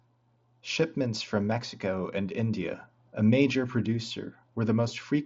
Shipments from Mexico and India, a major producer, were the most